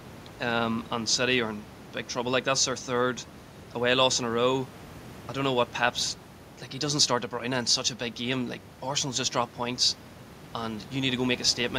Um, and City are in big trouble. Like that's their third away loss in a row. I don't know what Pep's like. He doesn't start De Bruyne in such a big game. Like Arsenal's just dropped points and you need to go make a statement.